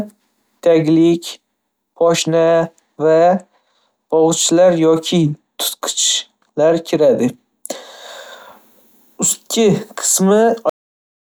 taglik poshna va bog'ichlar yoki tutqichlar kiradi. Ustki qismi